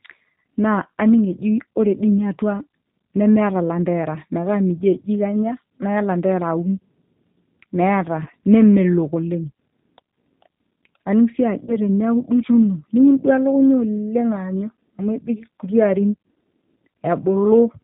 naa aning ejii ore dii inye atua nemeeta ilanterara metaa mijo eji kanya naya ilanterara aun meeta nemelok oleng aning sii ajo teneeku duo ituuno niun duo elukunya oleng aanyu amu ebik ilkuti arin ebulu